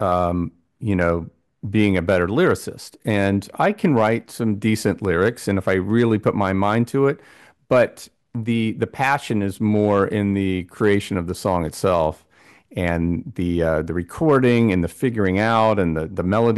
Um, you know, being a better lyricist. And I can write some decent lyrics, and if I really put my mind to it, but the the passion is more in the creation of the song itself, and the uh, the recording and the figuring out and the the melodies